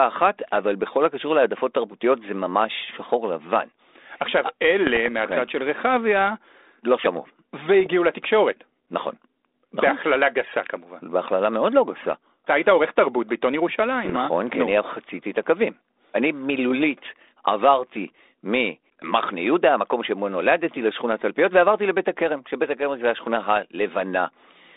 אחת, אבל בכל הקשור להעדפות תרבותיות זה ממש שחור לבן. עכשיו, אלה מהצד כן. של רחביה... לא שמעו. והגיעו לתקשורת. נכון. נכון. נכון. בהכללה נכון. גסה כמובן. בהכללה מאוד לא גסה. אתה היית עורך תרבות בעיתון ירושלים. אה? נכון, כי נו. אני חציתי את הקווים. אני מילולית עברתי מ... מחנה יהודה, המקום שבו נולדתי, לשכונת תלפיות, ועברתי לבית הכרם, שבית הכרם זה השכונה הלבנה.